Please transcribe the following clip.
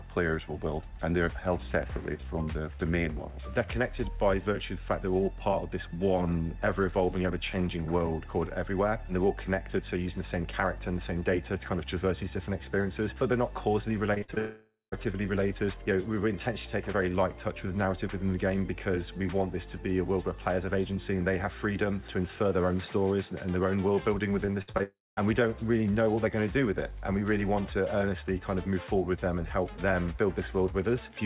players will build. And they're held separately from the, the main world. They're connected by virtue of the fact they're all part of this one ever evolving, ever changing world called Everywhere. And they're all connected, so using the same character and the same data to kind of traverse these different experiences, but they're not causally related narratively related. You know, we were intentionally taking a very light touch with narrative within in the game because we want this to be a world where players have agency and they have freedom to infer their own stories and their own world building within this space. And we don't really know what they're going to do with it. And we really want to earnestly kind of move forward with them and help them build this world with us. If